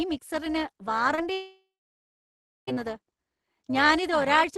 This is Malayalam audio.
മിക്സറിന് വാറന്‍റി വരുന്നത്? ഞാൻ ഇത് ഒരാഴ്ച